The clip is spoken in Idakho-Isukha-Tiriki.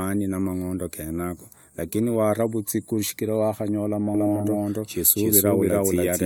na mang'ondo genago, lakini wata urwereri shigira wakanyola amang'ondo sisuvita urazia ihale